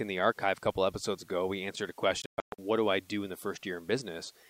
in the archive a couple episodes ago. We answered a question about what do I do in the first year in business?